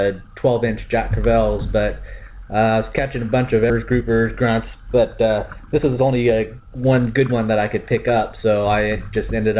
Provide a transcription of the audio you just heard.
12-inch uh, Jack Crevalles, but uh, I was catching a bunch of groupers, grunts, but uh, this was only uh, one good one that I could pick up, so I just ended